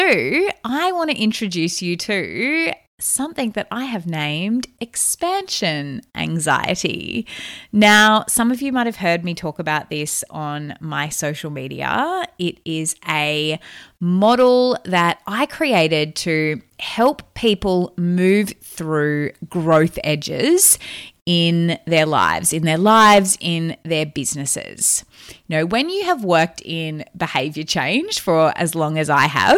ado, I want to introduce you to something that I have named expansion anxiety. Now, some of you might have heard me talk about this on my social media. It is a model that I created to help people move through growth edges in their lives, in their lives, in their businesses. You know, when you have worked in behavior change for as long as I have,